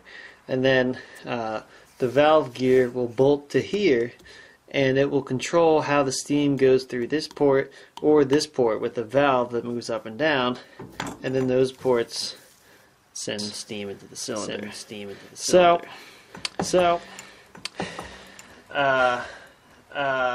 and then uh, the valve gear will bolt to here, and it will control how the steam goes through this port or this port with a valve that moves up and down and then those ports send steam into the cylinder. So uh,